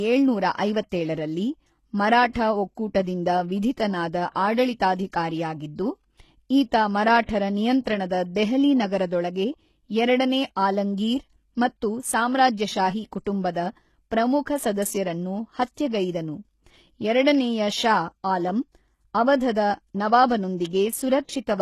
ಏಳುನೂರ ಐವತ್ತೇಳರಲ್ಲಿ ಮರಾಠ ಒಕ್ಕೂಟದಿಂದ ವಿಧಿತನಾದ ಆಡಳಿತಾಧಿಕಾರಿಯಾಗಿದ್ದು, ಈತ ಮರಾಠರ ನಿಯಂತ್ರಣದ ದೆಹಲಿ ನಗರದೊಳಗೆ ಎರಡನೇ ಆಲಂಗೀರ್ ಮತ್ತು ಸಾಮ್ರಾಜ್ಯಶಾಹಿ ಕುಟುಂಬದ ಪ್ರಮುಖ ಸದಸ್ಯರನ್ನು ಹತ್ಯೆಗೈದನು; ಎರಡನೇಯ ಷಾ ಆಲಂ ಅವಧದ ನವಾಬನೊಂದಿಗೆ ಸುರಕ್ಷಿತವಾಗಿ